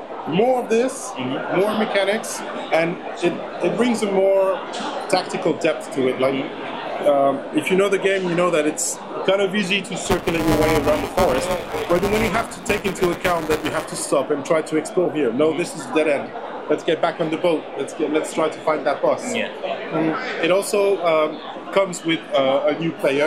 more of this, mm-hmm. more mechanics, and it, it brings a more tactical depth to it. Like, mm-hmm. um, if you know the game, you know that it's kind of easy to circulate your way around the forest. But when you have to take into account that you have to stop and try to explore here, no, this is dead end. Let's get back on the boat. Let's get, let's try to find that boss. Yeah. Um, it also um, comes with uh, a new player